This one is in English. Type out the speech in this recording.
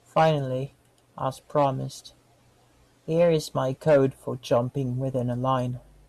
Finally, as promised, here is my code for jumping within a line.